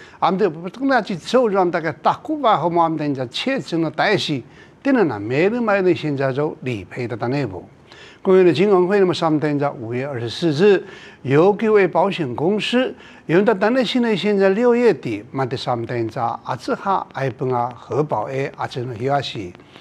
俺们对不同的去走，让大家打过吧，好嘛，俺们现在切成了大事，对了呢，每人买点现在就理赔的打内部。公园的金管会，那么上单在五月二十四日，由各位保险公司，有的单任现在现在六月底，马的上单在阿兹哈、埃本啊、核保 A、阿兹诺伊尔西，